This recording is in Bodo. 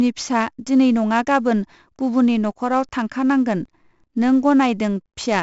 फिसा दिनै नङा गाबोन, गुबुननि नखराव थांखा नांगोन नों गनायदों फिया